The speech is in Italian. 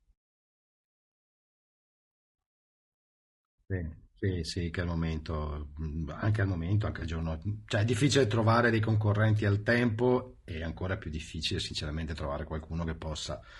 sì, sì, sì, che al momento, mh, anche al momento, anche al giorno, mm, cioè è difficile trovare dei concorrenti al tempo e ancora più difficile sinceramente trovare qualcuno che possa